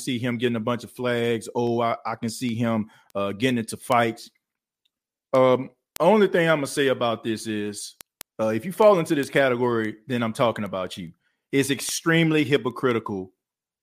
see him getting a bunch of flags. Oh, I, I can see him uh, getting into fights." Um, only thing I'm gonna say about this is, uh, if you fall into this category, then I'm talking about you. It's extremely hypocritical